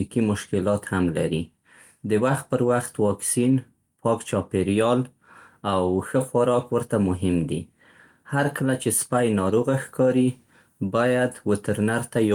مشکلات هم لري. د وخت پر وخت واکسین، پاک چاپېریال، او ښه خوراک ورته مهم دي. هر کله چې سپی ناروغه ښکاري، باید وترنر ته